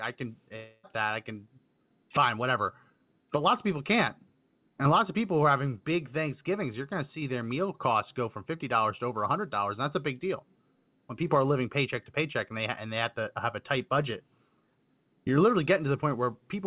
I can accept that. I can, fine, whatever. But lots of people can't. And lots of people who are having big Thanksgivings, you're going to see their meal costs go from $50 to over $100. And that's a big deal. When people are living paycheck to paycheck and they, and they have to have a tight budget, you're literally getting to the point where people